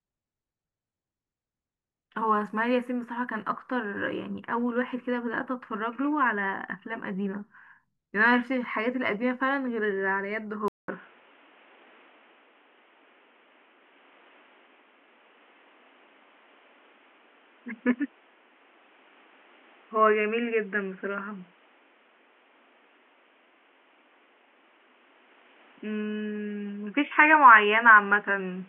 هو إسماعيل ياسين بصراحة كان أكتر يعني أول واحد كده بدأت أتفرج له على أفلام قديمة يعني أنا معرفش الحاجات القديمة فعلا غير على يده هو هو جميل جدا بصراحة مم، مفيش حاجة معينة